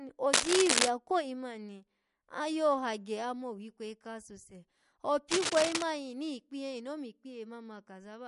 oji yiyu ya koyi man ni? Ayo hagye amo wikoeyi kasuse opyikweyi mani ini, ikpiye hin yini? Omi ikpiye hin yebe man na kaza ba